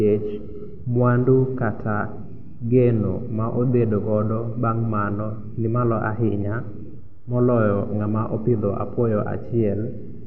mwandu kata geno ma obedo godo bang' mano ni malo ainya moloyo ng'ama opidho apuoyo achiel,